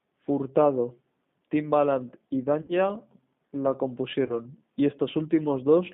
Furtado, Timbaland y Danja la compusieron, y estos últimos dos